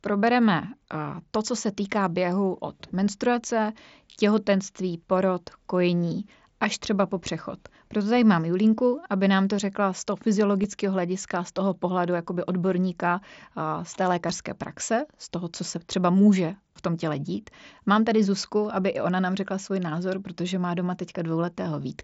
Probereme eh, to, co se týká běhu od menstruace, těhotenství, porod, kojení, až třeba po přechod. Proto tady mám Julinku, aby nám to řekla z toho fyziologického hlediska, z toho pohledu jakoby odborníka, eh, z té lékařské praxe, z toho, co se třeba může tom těle dít. Mám tady Zuzku, aby i ona nám řekla svůj názor, protože má doma teďka dvouletého Vítka.